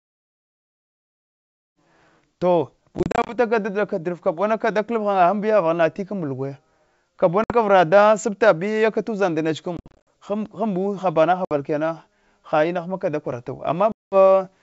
daadaftana dfdaka dan drve kabuwaka da klf ghanye amdiya vaghana tikam ngutute kabuma ura dasabtaka bi yayaka watu ushua ndeche kams homibu haba haba kana har inahanma da katatat, ama bagwa